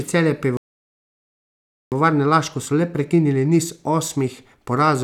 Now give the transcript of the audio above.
Celja Pivovarne Laško so le prekinili niz osmih porazov